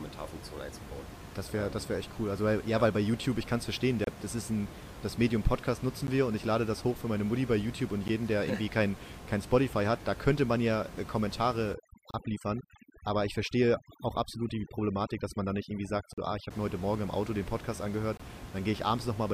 Kommentarfunktion einzubauen. Das wäre ähm, wär echt cool. Also, weil, ja, ja, weil bei YouTube, ich kann es verstehen, der, das ist ein, das Medium Podcast nutzen wir und ich lade das hoch für meine Mutti bei YouTube und jeden, der irgendwie kein, kein Spotify hat, da könnte man ja äh, Kommentare abliefern. Aber ich verstehe auch absolut die Problematik, dass man da nicht irgendwie sagt, so, ah, ich habe mir heute Morgen im Auto den Podcast angehört, dann gehe ich abends nochmal bei